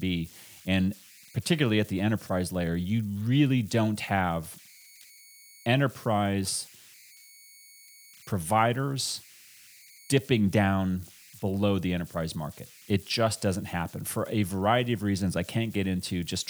and particularly at the enterprise layer, you really don't have enterprise providers dipping down below the enterprise market. It just doesn't happen for a variety of reasons I can't get into. Just